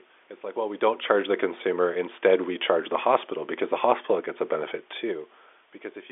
it's like, well, we don't charge the consumer. Instead, we charge the hospital because the hospital gets a benefit too. Because if